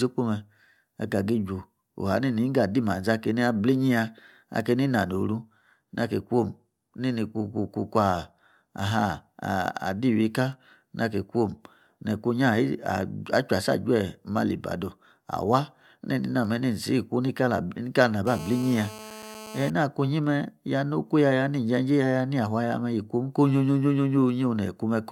zopu mme alka ayi bi ju. Na ahanin na ba wu-ngo adi manzil kua bringi ya akeni inanoru na kikwum ni kukuku kuwa ah adi iwieka, naki kwum, hart ajwasa ajuni manti ibadi awa na ni iscwawa nikali raba plingi ya. Ayina akwunyi mme' ya noku ya, ya ni ijiajie ya ani yafaya yikwum nikonyonyonyi onia-ku me